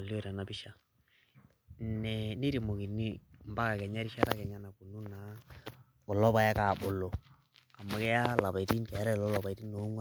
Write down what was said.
olio tena picha mpaka kenya erishata naa nayetuo kulo payek aabulu ,amu keya lapaitin keetae loo lapaitin oongwan